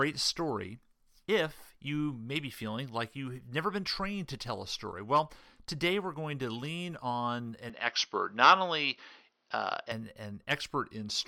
great story if you may be feeling like you've never been trained to tell a story? Well, today we're going to lean on an expert, not only uh, an, an expert in